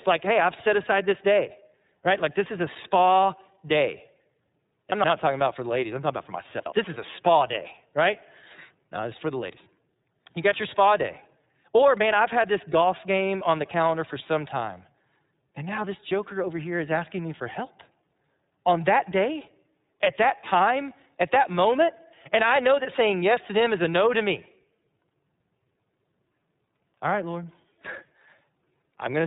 like, hey, I've set aside this day, right? Like, this is a spa day. And I'm not talking about for the ladies, I'm talking about for myself. This is a spa day, right? No, this is for the ladies. You got your spa day. Or, man, I've had this golf game on the calendar for some time. And now this joker over here is asking me for help on that day at that time, at that moment, and I know that saying yes to them is a no to me. All right, Lord, I'm going